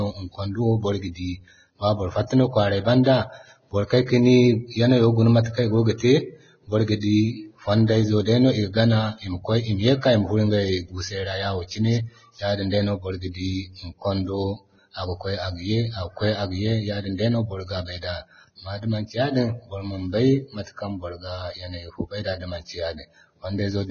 no iŋkonda wo, ba boro farta no Kwarey banda boro ni yanayay guna mata kana igo gi te boroga di fondayzo dai no iga gana ima kway ima ye kika ima furo iga gusay ra ya wo kine. Amma di manki ya din boro man bay mata kan boro ga yanayi fo bay da dimanki yadin, fonday zo